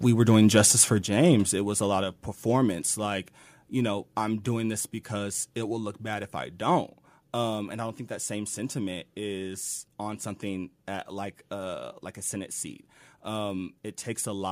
we were doing Justice for James, it was a lot of performance. Like, you know, I'm doing this because it will look bad if I don't. Um, and I don't think that same sentiment is on something at, like uh, like a Senate seat. Um, it takes a lot,